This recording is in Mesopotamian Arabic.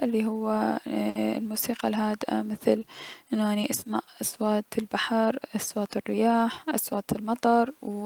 الي هو الموسيقى الهادئة مثل انو اني اسمع اصوات البحر، اصوات الرياح، اصوات المطر، وو